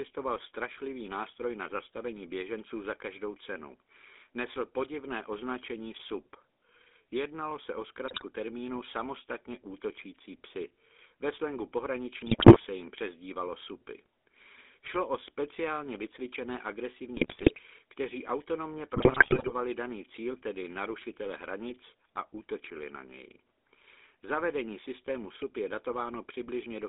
existoval strašlivý nástroj na zastavení běženců za každou cenu. Nesl podivné označení SUP. Jednalo se o zkratku termínu samostatně útočící psy. Ve slengu pohraničníků se jim přezdívalo supy. Šlo o speciálně vycvičené agresivní psy, kteří autonomně pronásledovali daný cíl, tedy narušitele hranic, a útočili na něj. Zavedení systému SUP je datováno přibližně do